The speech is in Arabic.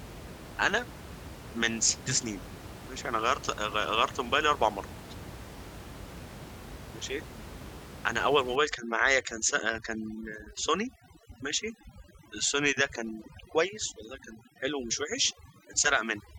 انا من ست سنين ماشي انا غيرت غ- غيرت موبايلي اربع مرات ماشي انا اول موبايل كان معايا كان سا... كان سوني ماشي السوني ده كان كويس والله كان حلو ومش وحش واتسرق مني